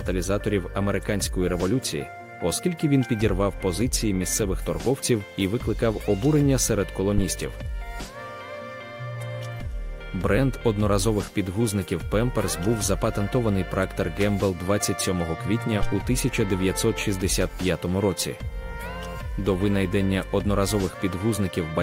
каталізаторів американської революції, оскільки він підірвав позиції місцевих торговців і викликав обурення серед колоністів. Бренд одноразових підгузників Pampers був запатентований Procter Gamble 27 квітня у 1965 році. До винайдення одноразових підгузників